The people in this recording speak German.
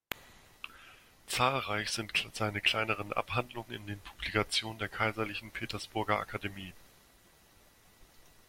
Zahlreich sind seine kleineren Abhandlungen in den Publikationen der kaiserlichen Petersburger Akademie.